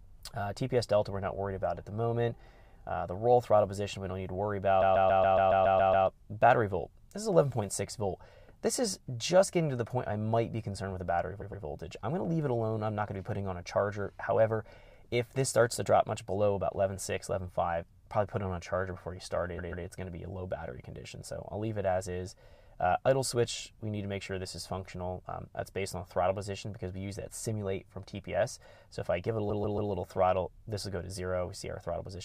Uh, TPS delta we're not worried about at the moment. Uh, the roll throttle position we don't need to worry about. Battery volt, this is 11.6 volt. This is just getting to the point I might be concerned with the battery voltage. I'm gonna leave it alone, I'm not gonna be putting on a charger. However, if this starts to drop much below about 11.6, 11.5, probably put it on a charger before you start it. It's gonna be a low battery condition, so I'll leave it as is. Uh, idle switch, we need to make sure this is functional. Um, that's based on throttle position because we use that simulate from TPS. So if I give it a little throttle, this will go to zero. We see our throttle position's